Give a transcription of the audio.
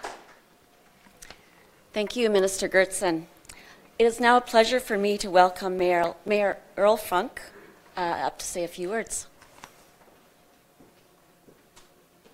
Thank you, Minister Goertzen. It is now a pleasure for me to welcome Mayor, Mayor Earl Funk, uh, up to say a few words.